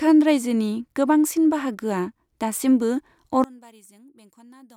रायजोनि गोबांसिन बाहागोआ दासिमबो अरनबारिजों बेंखनना दं।